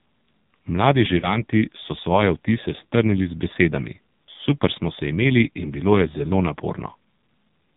Mladi žiranti so svoje vtise strnili z besedami: "Super smo se imeli in bilo je zelo naporno.